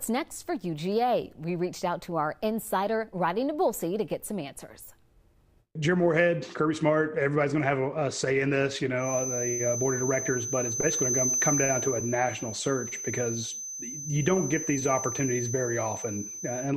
next for UGA? We reached out to our insider, Radi Nabulsi, to get some answers. Jim Morehead, Kirby Smart, everybody's going to have a, a, say in this, you know, the uh, board of directors, but it's basically going to come down to a national search because you don't get these opportunities very often uh,